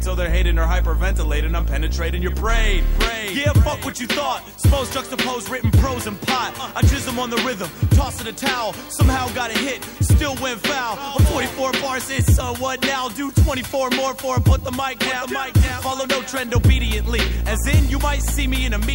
till they're hating or hyperventilating. I'm penetrating your brain. brain yeah, brain. fuck what you thought. Spose juxtapose written prose and pot. I chism on the rhythm, toss it a towel. Somehow got a hit, still went foul. I'm 44 bars in, so what now? Do 24 more for it, put the mic down. The mic down. Follow no trend obediently, as in you might see me in a